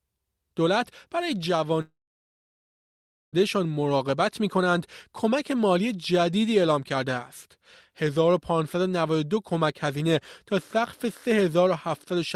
دولت برای جوانانی خانوادهشان مراقبت می کنند کمک مالی جدیدی اعلام کرده است. 1592 کمک هزینه تا سقف 3768